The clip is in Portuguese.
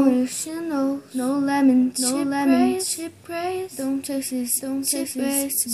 only she knows. No lemon, she prays. Don't chase this,